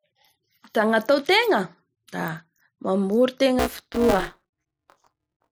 da ny ataotenga mamory a tenga fotoa